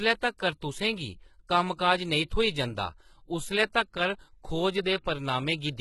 तक्कर तुसें गी कम्म-काज नेईं थ्होई जंदा, उसलै तक्कर खोज दे परिणामें गी